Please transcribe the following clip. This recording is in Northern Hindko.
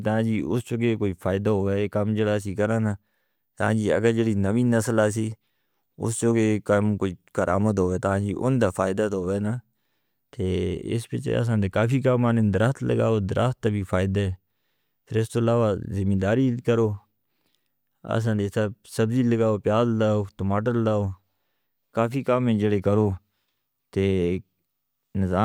تاں جی اس چکے کوئی فائدہ ہو یا ایک کم جو ہم نے۔ تاں جی اگر نئی نسل آسی اس چکے کم کوئی کرامد ہو یا تاں جی ان دا فائدہ ہو۔ اس پر کافی کام آنے درخت لگا ہو درخت تبی فائدہ ہے۔ پھر اس تو علاوہ زمداری کرو۔ اسندے سبزی لگا ہو پیال دا ٹوماتر داو۔ کافی کام ہیں جو کرو۔ نظام